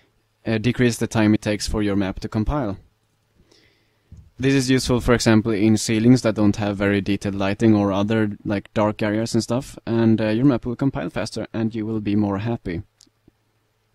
uh, decrease the time it takes for your map to compile. This is useful, for example, in ceilings that don't have very detailed lighting or other like dark areas and stuff, and uh, your map will compile faster, and you will be more happy.